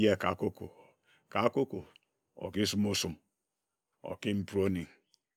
ka cocoa ka cocoa okisum osum okiyim prooning